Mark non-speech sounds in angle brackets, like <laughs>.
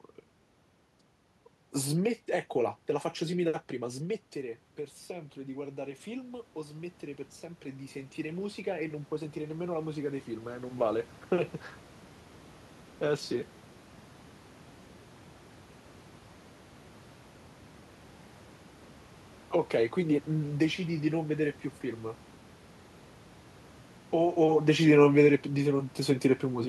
Smet- Eccola, te la faccio simile a prima. Smettere per sempre di guardare film o smettere per sempre di sentire musica e non puoi sentire nemmeno la musica dei film, eh? Non vale. <laughs> Eh sì. Ok, quindi mh, decidi di non vedere più film o, o decidi di non vedere, pi- di non sentire più musica.